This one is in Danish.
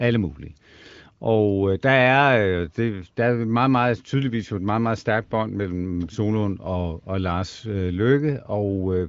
alle mulige. Og øh, der, er, øh, det, der er meget, meget tydeligvis et meget, meget stærkt bånd mellem Solund og, og Lars øh, Løkke. Og øh,